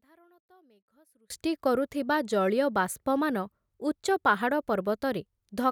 ସାଧାରଣତ ମେଘ ସୃଷ୍ଟି କରୁଥିବା ଜଳୀୟବାଷ୍ପମାନ, ଉଚ୍ଚ ପାହାଡ଼ ପର୍ବତରେ